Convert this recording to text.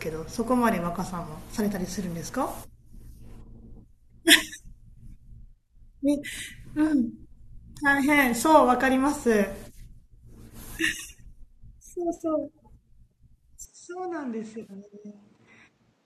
けど、そこまで若さんもされたりするんですかね、うん。大変、そう、わかります。そうそう、そうなんですよね。